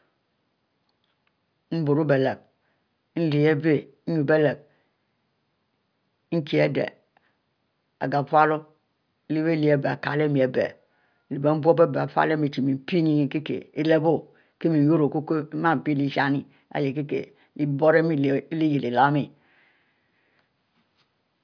nbro bielep, ennu bielep nkie Adeh ighiefielo leh-bie ari kieleh beylieh leh-bie nbubieh abie ikiele ma abieh mie npie enne ahieh, owu-wu leh okuku heh wuieh kielehmi, kieh mie yurro leh okukwu mpie leh ishie nne, kie kieh iboieh miel leh-k=lyieh ileh mieh